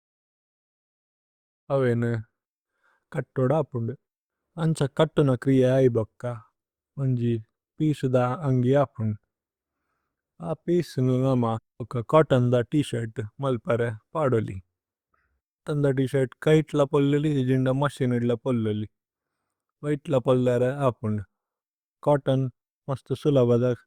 വര മല്ഥി ബോക അവേനു കത്തോദാപുന്। അന്ഛ കത്തുന ക്രിയ ആയി ബോക വന്ജി പീസു। ദ അന്ഗി ആപുന് അ പീസു നു നമ ഓക ചോത്തോന്। ദ ത് ശിര്ത് മല്പ്രഏ പദോലി ഛോത്തോന് ദ ത് ശിര്ത്। കൈത്ല പോല്ലോലി ഇജിന്ദ മസിന ഇദ്ല പോല്ലോലി। വൈത്ല പോല്ലര ആപുന് ഛോത്തോന് മസ്തു സുലവദ